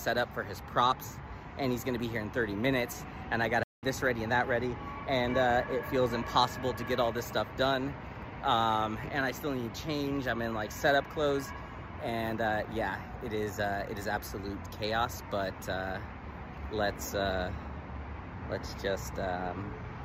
set up for his props. And he's gonna be here in 30 minutes. And I gotta this ready and that ready. And uh, it feels impossible to get all this stuff done. Um, and I still need change. I'm in like setup clothes. And uh, yeah, it is, uh, it is absolute chaos, but uh, let's, let's just, um,